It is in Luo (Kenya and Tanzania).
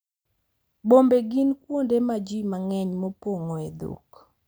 Bombe gin kuonde ma ji mang’eny pong’oe dhok,